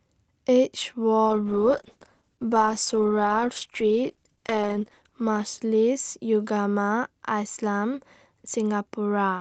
Edgeware Road Bussorah Street and Majlis Ugama Islam Singapura